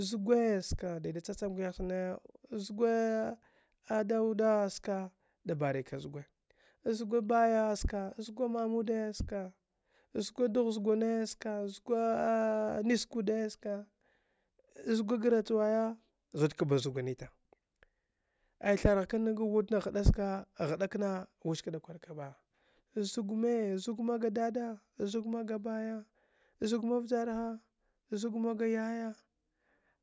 Zgwe ska dida cha cham ka yah chane zgwe a dauda ska da bari ka zgwa zgwa baaya ska zgwa mmude ska zgwa dugh zugune ska zgwa nis kude ska zgwa grach waya zud ka baz gw nita ay thar gha kan ga ghaɗa kna wiski da kwar kaba zugme zugma ga dada zuma ga baaya zug ma vjarha zug ma ga yaya